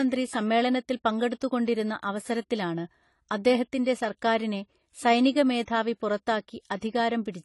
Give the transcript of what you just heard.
സമ്മേളനത്തിൽ പങ്കെടുത്തു കൊണ്ടിരുന്ന അവസരത്തിലാണ് അദ്ദേഹത്തിൻ്റെ സർക്കാരിനെ സൈനിക മേധാവി പുറത്താക്കി അധികാരം